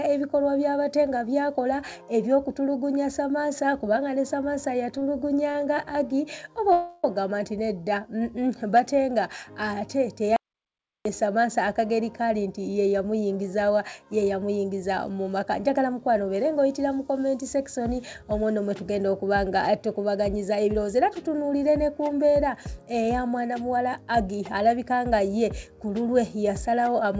ebikolwa byabate nga byakola ebyokutulugunya samansa kubanga ne samansa yatulugunyanga agi oba ogamba nti nedda bate nga ate teyandyefuulidde samansa akageri kali nti yeyamuyingizawa yeyamuyingiza mu maka njagala mukwano obeere nga oyitira mu comment sectioni omwono mwe tugenda okubanga eh, tukubaganya kukkaanyiza ebirowoozo era tutunuulire ne ku mbeera eya mwana muwala agi alabika nga ye ku lulwe yasalawo